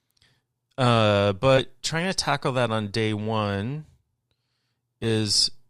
Uh, but trying to tackle that on day one is